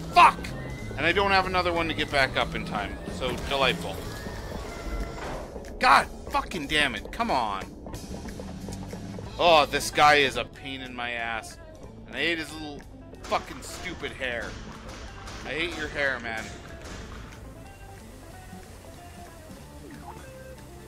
Fuck! And I don't have another one to get back up in time. So delightful. God fucking damn it. Come on. Oh, this guy is a pain in my ass. And I hate his little fucking stupid hair. I hate your hair, man.